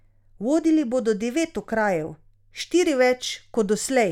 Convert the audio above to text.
Vodili bodo devet okrajev, štiri več kot doslej.